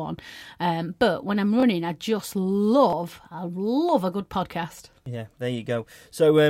on um, but when I'm running I just love I love a good podcast yeah there you go so um,